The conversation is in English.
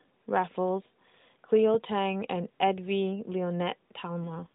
Raffles Cleo Thang and Edwy Lyonet Talma